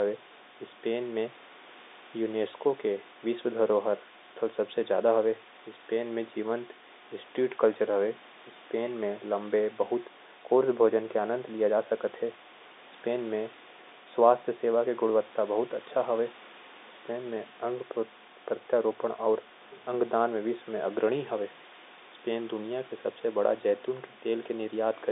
है। यहां यूनेस्को के भी धरोहर है।